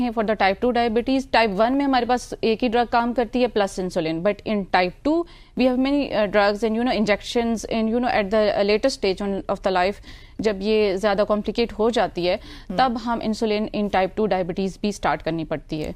हैं for the type two diabetes type one में हमारे पास एक ही ड्रग काम करती है plus insulin but in type two we have many uh, drugs and you know injections and you know at the uh, later stage on, of the life जब ये ज़्यादा कॉम्प्लिकेट हो जाती है हम्म। तब हम insulin in type two diabetes भी स्टार्ट करनी पड़ती है